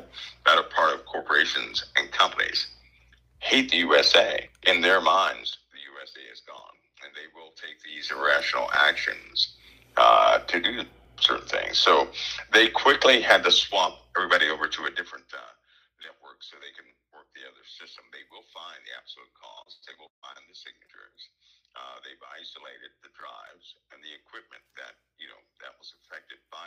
that are part of corporations and companies hate the USA. In their minds, the USA is gone, and they will take these irrational actions uh, to do certain things. So they quickly had to swap everybody over to a different uh, network so they can work the other system. They will find the absolute cause. They will find the signatures. Uh, they've isolated the drives and the equipment that you know that was affected by